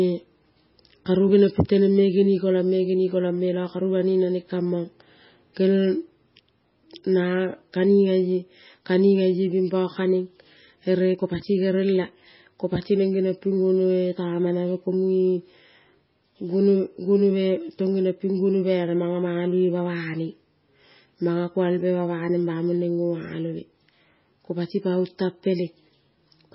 karu geniong ping teneng genekoiong me, ngenge koiongme lo karu bu naneng kamong gel na ea kaningeie, kaningeie oimbo kaneng. Ere ko pati gerelea, ko pati neng ngeniong ping a guono tema rabe ko munge guonabe tong genong ping guonobea manga maloi ba baneng, manga kualbe ba ba neng ba mong neng ngoealobe. Kopati paong tang peleng,